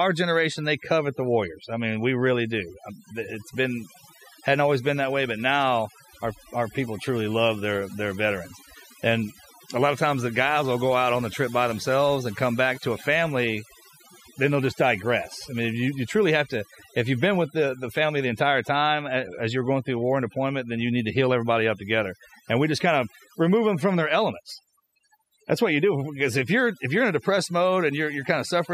generation they covet the Warriors. I mean, we really do. Um, it's been hadn't always been that way, but now our our people truly love their their veterans. And a lot of times the guys will go out on the trip by themselves and come back to a family. Then they'll just digress. I mean, you, you truly have to, if you've been with the, the family the entire time as you're going through war and deployment, then you need to heal everybody up together. And we just kind of remove them from their elements that's what you do because if you're if you're in a depressed mode and you're you're kind of suffering